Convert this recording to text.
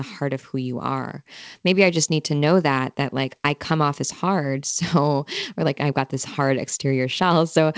heart of who you are. Maybe I just need to know that, that like I come off as hard. So, or like I've got this hard exterior shell. So